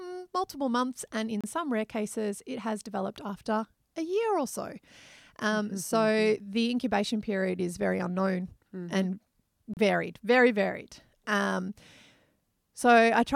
mm, multiple months, and in some rare cases, it has developed after a year or so. Um, mm-hmm. So the incubation period is very unknown mm-hmm. and varied, very varied. Um, so I tried